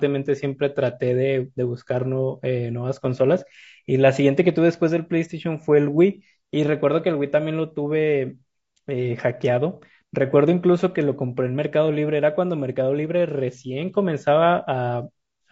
siempre traté de, de buscar no- eh, nuevas consolas. Y la siguiente que tuve después del PlayStation fue el Wii y recuerdo que el Wii también lo tuve eh, hackeado. Recuerdo incluso que lo compré en Mercado Libre, era cuando Mercado Libre recién comenzaba a,